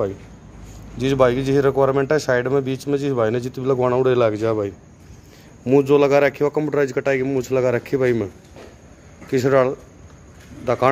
भाई जिस भाई की जिस रिक्वायरमेंट है साइड में बीच में जिस भाई ने जितनी लगवाना उड़े लग जाए भाई मुँह जो लगा रखी है कंप्यूटराइज कटाई की मुँह लगा रखी भाई मैं किस डाल दकाना